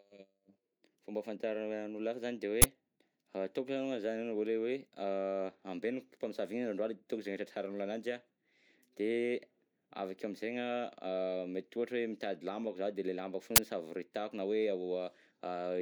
Fomba ahafantaran'olona ahy zany de hoe, ataoko aloha zany le hoe ambenako mpamosavy iny andro alina, ataoko izay ahatratraran'ny olona ananjy an, de avy akeo am'zegny an mety ohatra hoe mitady lambako zaho de le lamba fosiny savoritahako na hoe